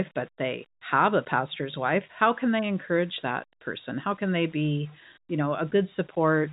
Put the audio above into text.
but they have a pastor's wife, how can they encourage that person? How can they be, you know, a good support